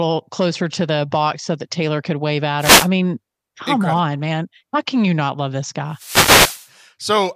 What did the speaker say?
little closer to the box so that Taylor could wave at her. I mean, come Incredible. on, man. How can you not love this guy? Yeah. So